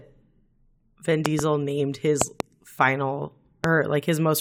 Vin Diesel named his final or like his most